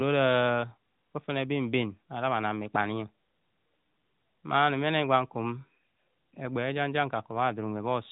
ora fofone benben a hara bhana bhekpani ma numene gwam kum egba ja njem kakubha don unwe bho